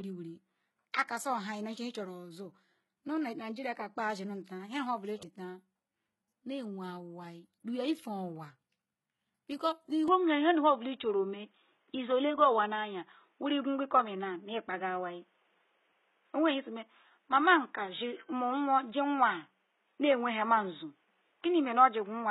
oni wuri aka suha nu nhe edoru ozo nu nugeria ka azi taa ne-wen-awai duyaru evan onwa di whole nhe-nhe-nu-nhe obula ichorueme iyelequ onwu nanya wuri ququqwo me now nu nhe kpa awai owe nhe some. mamam ka nzi muonwo ji nwoami Nye wenhe manzu. kini meru ijgu nwoanyi